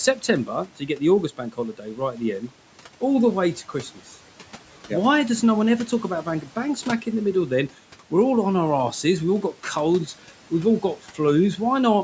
September, so you get the August bank holiday right at the end, all the way to Christmas. Yep. Why does no one ever talk about bank? Bank smack in the middle then. We're all on our asses. We've all got colds. We've all got flus. Why not